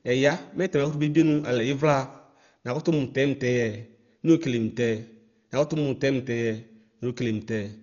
yaya mɛtɛ makʋtʋ mebie nʋ alɛ ivlaa nakʋtʋ mʋ mʋtɛ mʋtɛ yɛ niokele mʋtɛ nakʋtʋ mʋ mʋtɛ mʋtɛ yɛ niokele mʋ tɛɛ